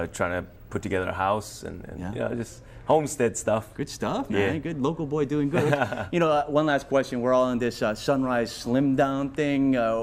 trying to put together a house and, and yeah. you know, just homestead stuff. Good stuff, man. Yeah. Good local boy doing good. you know, uh, one last question. We're all in this uh, sunrise slim down thing. Uh,